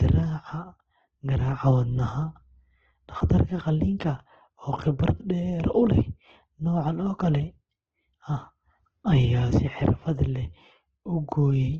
raad-raaca garaaca wadnaha; dhakhtarka qalliinka oo khibrad dheer u leh noocan oo kale ah ayaa si xirfad leh u gooyay